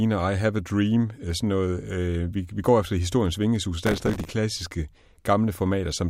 Berliner, I have a dream, øh, sådan noget. Øh, vi, vi går efter historiens vingesus, der er stadig de klassiske gamle formater, som